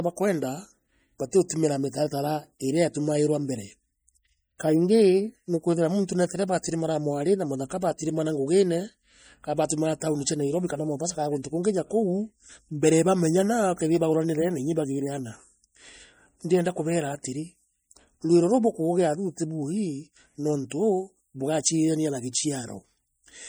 bakwenda batiu tumira mitaratara irea yatumairwa mbere. kaingee. nukuithirwa munto naitire baatiri ma naa amwari na muthaka baatiri mana ngugine. kaa baatiri manatau ninechia nairobi ka na mombasa ka na kuntu kungijako umbere ya bamenyana ukaithira ibaguranire na kinyai bagiireanaa ndienda kubairaatiri. ruiro ruubukuugea aruorutibuii niuntu bugaichiani anagichiaro.